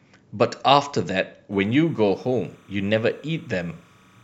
but after that when you go home you never eat them